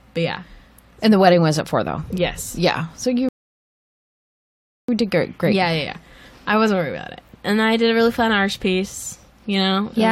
But yeah. And the wedding was at four, though. Yes. Yeah. So you did great. great. Yeah, yeah, yeah. I wasn't worried about it. And I did a really fun Irish piece. You know. Yeah,